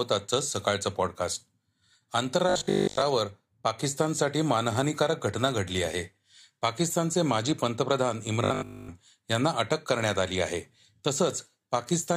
आजचं सकाळचं पॉडकास्ट आंतरराष्ट्रीय स्तरावर पाकिस्तानसाठी मानहानीकारक घटना घडली आहे पाकिस्तानचे माजी पंतप्रधान इम्रान खान यांना अटक करण्यात आली आहे तसंच पाकिस्तानच्या